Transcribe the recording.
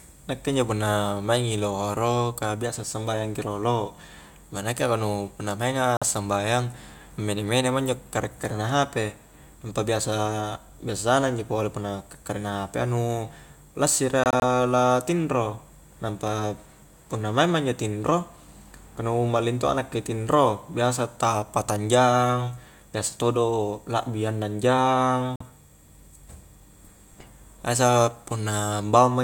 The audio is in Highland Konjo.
Nakke injo punna maingi lohoro ka biasa sambayang ki rolo ma nakke punna maenga sambahyang mene-mene ma injo kare'-kare'na hp, ampa biasa-biasa n injo pole punna kare'-karena hp a nu lassiri a la tinro nampa punna maing ma injo tinro nu malling to a nakke tinro biasa ta' patang jang biasa todo lakbi annang jang biasa punna ambaung ma